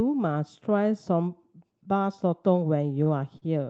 must try Sambal Sotong when you are here